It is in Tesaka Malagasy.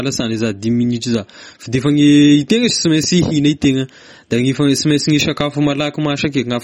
sana iza dimy minitra iza, fa de efa gne e tegna sy mainsy ihigna e tegna, da ny efa sy mainsy ny sakafo malaky masaky eky no